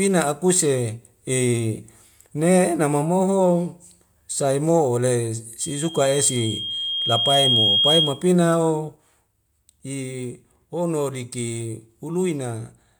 mapina akuse e ne namomoho saimo'o le siusuka esi lapai mo pai mapina o i hono diki uluina